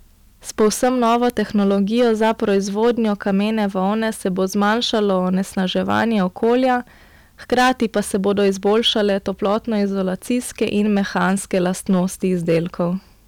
S povsem novo tehnologijo za proizvodnjo kamene volne se bo zmanjšalo onesnaževanje okolja, hkrati pa se bodo izboljšale toplotnoizolacijske in mehanske lastnosti izdelkov.